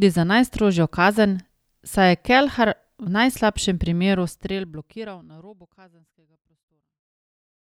za najstrožjo kazen, saj je Kelhar v najslabšem primeru strel blokiral na robu kazenskega prostora.